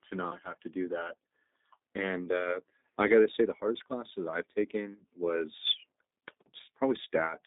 to not have to do that. And uh, I got to say, the hardest classes I've taken was s- probably stats,